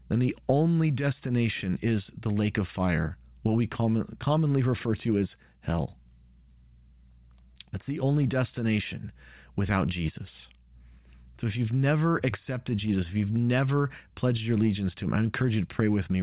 then the only destination is the lake of fire, what we commonly refer to as hell. That's the only destination without Jesus. So if you've never accepted Jesus, if you've never pledged your allegiance to him, I encourage you to pray with me